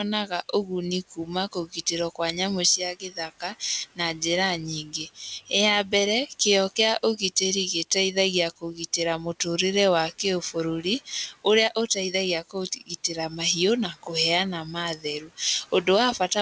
monaga ũguni kuuma kũgitĩrwo kwa nyamũ cia gĩthaka na njĩra nyingĩ. Ya mbere kĩo kĩa ũgitĩri gĩteithagia kũgitĩra mũtũrĩre wa kĩ ũbũrũri ũrĩa ũteithagia kũgitĩra mahiũ na kũheana maatheru. Ũndũ wa bata